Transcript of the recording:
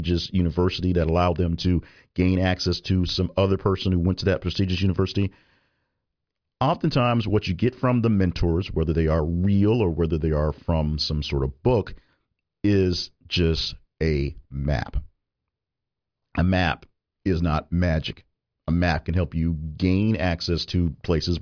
university that allowed them to gain access to some other person who went to that prestigious university. Oftentimes, what you get from the mentors, whether they are real or whether they are from some sort of book, is just a map. A map is not magic. A map can help you gain access to places